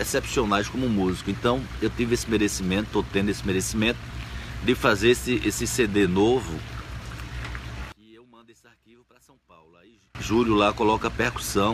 excepcionais como músico. Então eu tive esse merecimento, estou tendo esse merecimento de fazer esse, esse CD novo que eu mando esse arquivo para São Paulo. Aí Júlio lá coloca a percussão